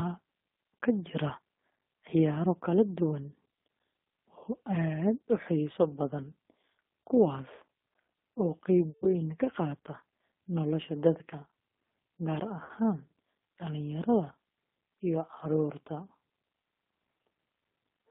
ka jira ciyaaro kala duwan oo aad u xiiso badan kuwaas oo qayb weyn ka qaata nolosha dadka, gaar ahaan dhalinyarada iyo carruurta;